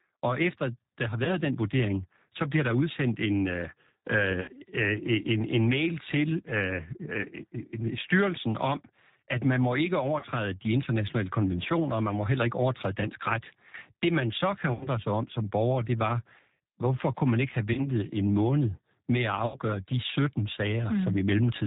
og efter der har været den vurdering, så bliver der udsendt en, øh, øh, øh en, en mail til øh, øh, øh, styrelsen om, at man må ikke overtræde de internationale konventioner, og man må heller ikke overtræde dansk ret. Det man så kan undre sig om som borger, det var, Hvorfor kunne man ikke have ventet en måned med at afgøre de 17 sager, mm. som i mellemtiden